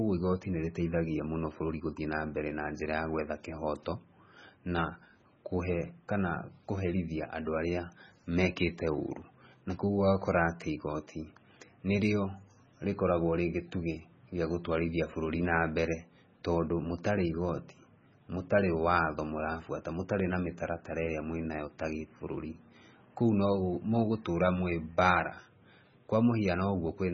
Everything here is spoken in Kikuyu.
igoti nĩ rĩteithagia mũno bũrũri gũthiĩ na mbere na njĩra ya gwetha kĩhoto mathiaga kũrĩa igoti-inĩ. Na koguo igoti nĩ rĩteithagia mũno bũrũri gũthiĩ na mbere na njĩra ya gwetha kĩhoto na kũhe kana kũherithia andũ arĩa mekĩte ũũru. Na koguo ũgakora atĩ igoti nĩrĩo rĩkoragwo rĩ gĩtugĩ gĩa gũtwarithia bũrũri na mbere, tondũ mũtarĩ igooti, mũtarĩ watho mũrabuata, mũtarĩ na mĩtaratara ĩrĩa mwĩnayo ta gĩbũrũri, kũu mũgũtũra mwĩ mbara. Kwa mũhiano ũguo kwĩna